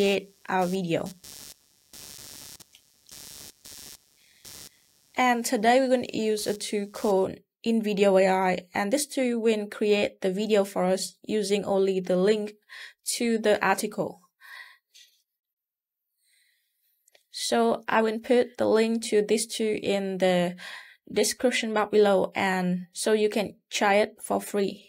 create our video. And today we're going to use a tool called InVideo AI and this tool will create the video for us using only the link to the article. So I will put the link to this tool in the description box below and so you can try it for free.